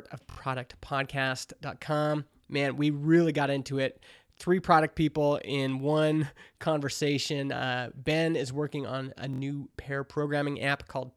of Product Podcast.com. Man, we really got into it three product people in one conversation. Uh, ben is working on a new pair programming app called